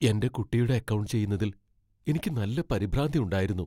എന്റെ കുട്ടിയുടെ അക്കൗണ്ട് ചെയ്യുന്നതിൽ എനിക്ക് നല്ല പരിഭ്രാന്തി ഉണ്ടായിരുന്നു .